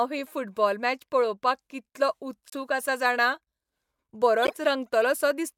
ही football match पळोवपाक कितलो उत्सूक आसा जाणा? बरोच रंगतलोसो दिसता